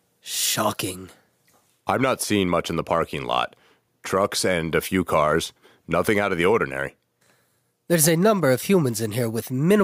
Shocking. I'm not seeing much in the parking lot. Trucks and a few cars. Nothing out of the ordinary. There's a number of humans in here with minimal